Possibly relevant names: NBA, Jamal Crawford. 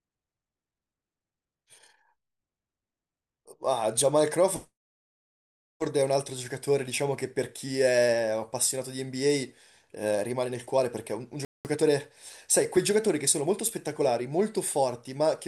ah, Jamal Crawford è un altro giocatore, diciamo che per chi è appassionato di NBA eh, rimane nel cuore perché è un, un giocatore, sai, quei giocatori che sono molto spettacolari, molto forti, ma che